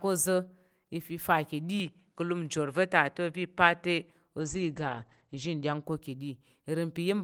oza̱ i fi fa ka̱ɗi ka̱ ilum jer vata to va̱ pa̱ te oza̱ ga ishen ɗyang ka̱ ka̱ ɗi irin pa̱ ya̱m